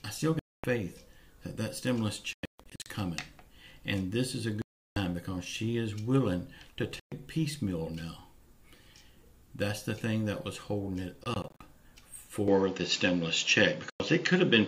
I still faith that that stimulus check is coming. And this is a good sign because she is willing to take piecemeal now. That's the thing that was holding it up for the stimulus check because it could have been